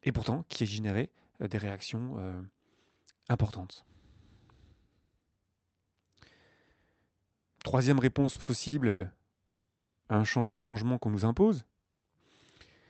et pourtant qui a généré euh, des réactions euh, importantes. Troisième réponse possible à un changement qu'on nous impose,